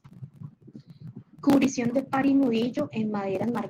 Cubrición de par y nudillo en madera